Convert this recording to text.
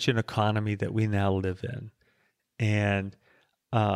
economy that we now live in and um,